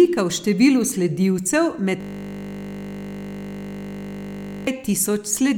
v številu sledilcev med tisoč